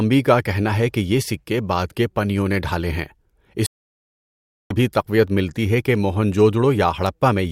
کا کہنا ہے کہ یہ سکے بعد کے پنیوں نے ڈھالے ہیں۔ اس بھی تقویت ملتی ہے کہ موہنجودڑو یا ہڑپہ میں